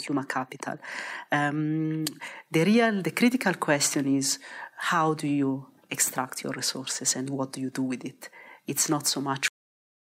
human capital. Um, the real, the critical question is how do you extract your resources and what do you do with it? It's not so much